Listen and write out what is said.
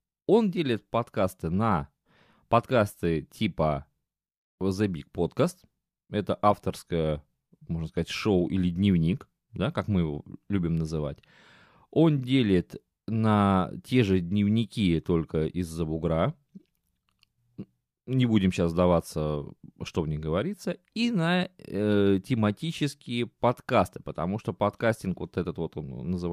он делит подкасты на подкасты типа The Big Podcast. Это авторское, можно сказать, шоу или дневник, да, как мы его любим называть. Он делит на те же дневники, только из-за бугра, не будем сейчас сдаваться, что в них говорится, и на э, тематические подкасты, потому что подкастинг, вот этот вот, он называет